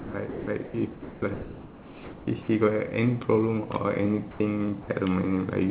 like if like if he got anything problem or anything tell me I